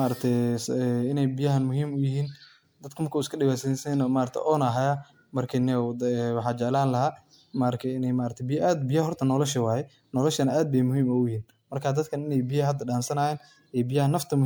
inay biyahan muhiim u yihiin, dadka marka iskadhibataysanyahaynah oon ayaa hayaa. Marka niyow, waxaan jeclaan lahaa inay biyaha aad, biyaha horta noolasha waay, noolashana aad bay muhiim uguyihiin. Marka, dadka inay biyaha hada dhansanayaan, biyaha nafta